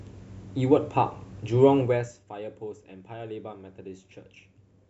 Ewart Park Jurong West Fire Post and Paya Lebar Methodist Church